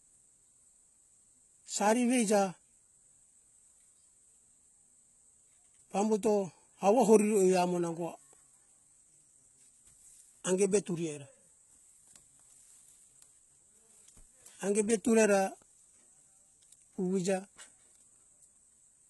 sari vei ja pambuto hauva horiri amo nango ange be tureo ra ange be ture ra vuvi ja